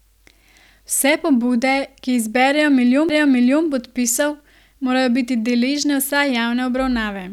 Vse pobude, ki zberejo milijon podpisov, morajo biti deležne vsaj javne obravnave.